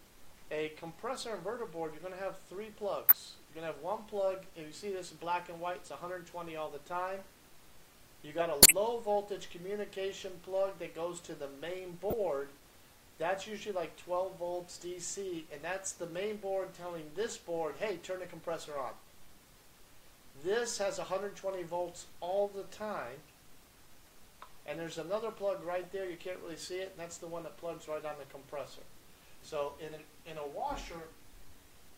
a compressor inverter board, you're going to have three plugs. You're going to have one plug, if you see this in black and white, it's 120 all the time. You got a low voltage communication plug that goes to the main board. That's usually like 12 volts DC, and that's the main board telling this board, hey, turn the compressor on. This has 120 volts all the time. And there's another plug right there, you can't really see it, and that's the one that plugs right on the compressor. So in a, in a washer,